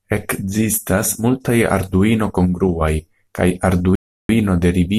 Ekzistas multaj Arduino-kongruaj kaj Arduino-derivitaj